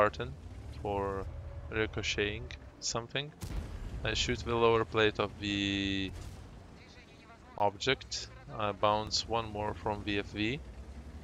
Spartan for ricocheting something. I shoot the lower plate of the object. I bounce one more from VFV.